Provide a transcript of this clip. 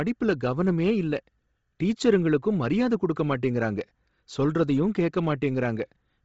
படிப்புல கவனமே இல்ல, டீச்சருங்களுக்கும் மரியாதை குடுக்க மாட்டேங்கிறாங்க, சொல்றதையும் கேட்க மாட்டேங்கிறாங்க,